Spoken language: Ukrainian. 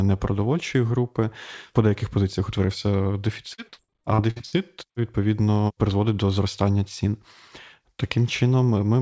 непродовольчої групи. По деяких позиціях утворився дефіцит, а дефіцит відповідно призводить до зростання цін. Таким чином, ми